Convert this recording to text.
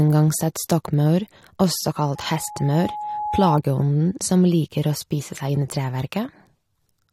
gang sett stokkmaur, også kalt hestemaur, plageånden som liker å spise seg inn i treverket?